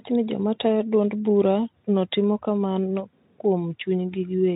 ni jogo ma tayo duond bura no timo kamano kuom chunygi giwegi